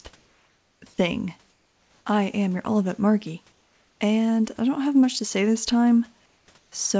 thing. I am your Olivet Margie, and I don't have much to say this time, so